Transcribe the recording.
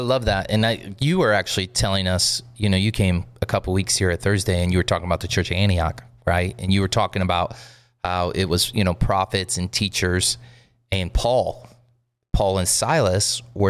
love that. And I, you were actually telling us, you know, you came a couple weeks here at Thursday and you were talking about the church of Antioch, right? And you were talking about how it was, you know, prophets and teachers and Paul, Paul and Silas were